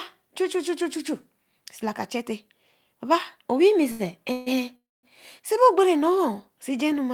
chu chu chu osila ka chetay owee me sey. sero ogbere noor sey jar anu